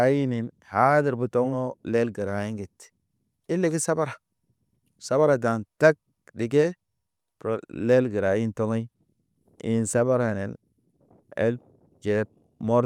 inin hadre bo tɔŋgɔ lel gəra nge. Ile ge sabara, sabara dan tag ɗige. Ror lel gəra in tɔwɔɲ, in sabara nen, el jer